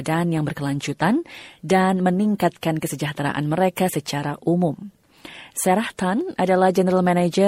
badan yang berkelanjutan dan meningkatkan kesejahteraan mereka secara umum. Sarah Tan adalah General Manager